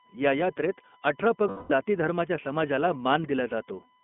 या यात्रेत अठरापगड जातीधर्माच्या समाजाला मान दिला जातो.